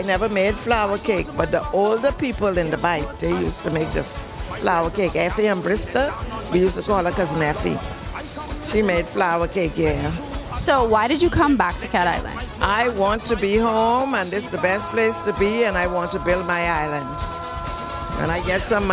never made flour cake, but the older people in the Bight, they used to make the flour cake. Effie and Bristol, we used to call her cousin Effie. She made flour cake, yeah. So, why did you come back to Cat Island? I want to be home, and this is the best place to be, and I want to build my island. When I get some